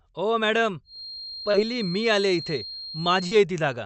ओ madam, पहिली मी आलेय इथे. माझी आहे ती जागा.